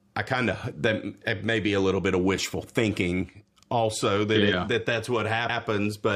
I kind of that may be a little bit of wishful thinking, also that yeah. it, that that's what happens, but.